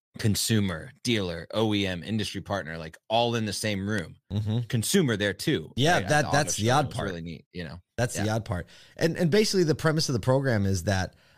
consumer, dealer, OEM, industry partner, like all in the same room. Mm-hmm. Consumer there too. Yeah, right? that the that's the odd part. Really neat, you know. That's yeah. the odd part. And and basically the premise of the program is that